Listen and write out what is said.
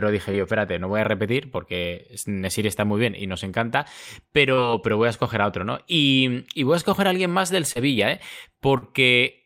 pero dije yo, espérate, no voy a repetir porque Nesiri está muy bien y nos encanta, pero, pero voy a escoger a otro, ¿no? Y, y voy a escoger a alguien más del Sevilla, ¿eh? Porque